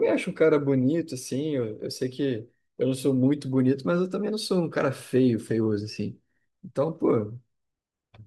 me acho um cara bonito, assim. Eu, eu sei que eu não sou muito bonito, mas eu também não sou um cara feio, feioso, assim. Então, pô,